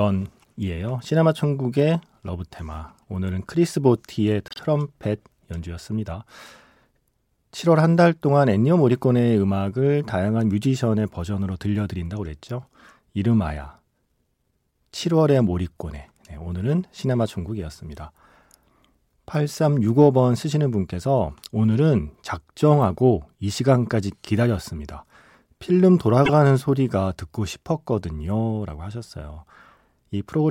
버전이에요. 시네마 천국의 러브 테마. 오늘은 크리스 보티의 트럼펫 연주였습니다. 7월 한 달 동안 엔니오 모리콘의 음악을 다양한 뮤지션의 버전으로 들려드린다고 그랬죠. 이름하야 7월의 모리콘의 네, 오늘은 시네마 천국이었습니다. 8365번 쓰시는 분께서 오늘은 작정하고 이 시간까지 기다렸습니다. 필름 돌아가는 소리가 듣고 싶었거든요. 라고 하셨어요. 이 프로그램